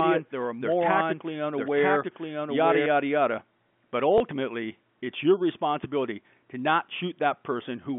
idiot, they're a moron, they're tactically unaware, yada, yada, yada. But ultimately, it's your responsibility to not shoot that person who